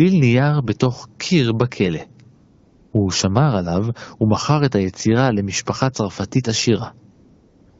נייר בתוך קיר בכלא. הוא שמר עליו ומכר את היצירה למשפחה צרפתית עשירה.